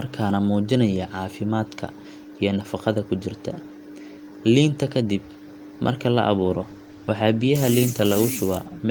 markaana muujinaya caafimaadka iyo nafaqada ku jirta liinta. Kadib marka la awooro waxaa biyaha liinta lagu shubaa